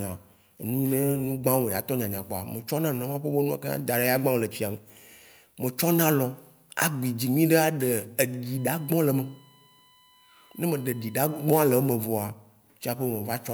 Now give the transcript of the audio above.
mea, enu ne nu gbã me mea tɔ nya na kpoa, me tsɔ na nua hóhó nɔ kaka daɖe ya gbɔ le fiame. Me tsɔ na alɔ, a gbidzi nyuiɖe a ɖe eɖiɖa le me. Ne me ɖi ɖa gboa le me vɔa, tsã be me va tsɔ